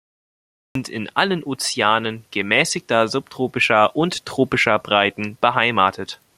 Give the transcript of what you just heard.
sind in allen Ozeanen gemäßigter, subtropischer und tropischer Breiten beheimatet.